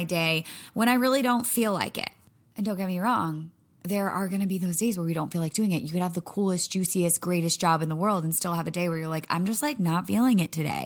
day when I really don't feel like it. And don't get me wrong, there are going to be those days where we don't feel like doing it. You could have the coolest, juiciest, greatest job in the world and still have a day where you're like, I'm just like not feeling it today.